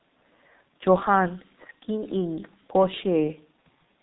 Johan Skin Inc Porsche